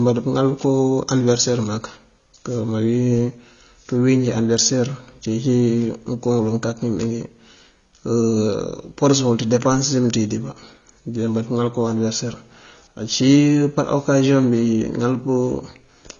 dëmbaţ pëëŋal kúu aniverëseer mak parsëkëë. Ţí biinjí aniverëseer ajeenj ngënko ngëloŋ kak ngiimengí pëwatës ngul kak dí deepáas dimëënţíj dí bá, injí dëmbaţ pëëŋal ngënko aniverëser. Uncíi par okasiyoŋ biiŋal pëëhorëngáanisír